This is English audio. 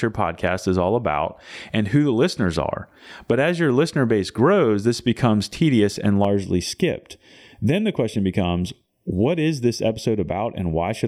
your podcast is all about and who the listeners are. But as your listener base grows, this becomes tedious and largely skipped. Then the question becomes what is this episode about and why should